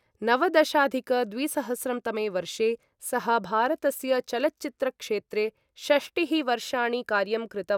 नवदशाधिक द्विसहस्रं तमे वर्षे सः भारतस्य चलच्चित्रक्षेत्रे षष्टिः वर्षाणि कार्यं